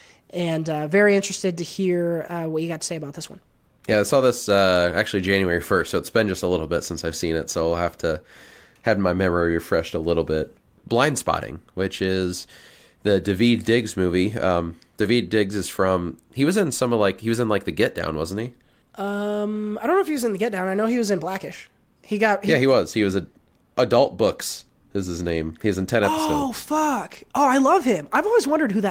and very interested to hear what you got to say about this one. Yeah, I saw this uh, actually January 1st, so it's been just a little bit since I've seen it, so I'll have to have my memory refreshed a little bit. Blindspotting, which is the Daveed Diggs movie. Um, Daveed Diggs is from he was in some of like he was in like The Get Down, wasn't he? Um, I don't know if he was in The Get Down. I know he was in Blackish. He got he, yeah, he was. He was a adult books is his name. He's in ten episodes. Oh fuck! Oh, I love him. I've always wondered who that